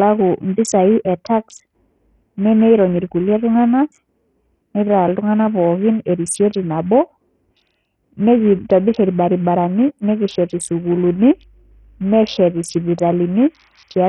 italaku mpisaai e tax nemiirony kulie tung'anak nitaa iltung'anak pookin erisioti nabo nekintobirr irbaribarani nekishet isukuulini neshet isipitalini tiatua